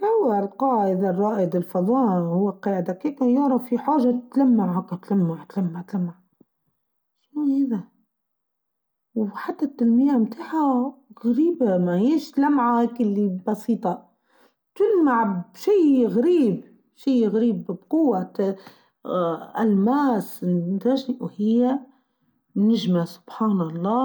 هاكو ألقاه هاذا الرائد الفظاء و هو قاعد هكيك يعرف يحوجه تلمع هاكا تلمع تلمع تلمع شنو هاذا و حتى التلميع تاعها غريبة ماهيش لمعه بسيطه كل يلمع شئ غريب شئ غريب بقوه اا ألماس تاشوهى نجمه سبحان الله